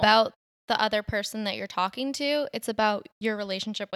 about the other person that you're talking to, it's about your relationship with